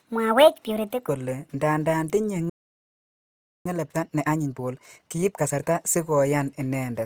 Mwawech purity kole ndandan tinye ngelepta ne anyiny paul kiip kasarta si koyan inendet.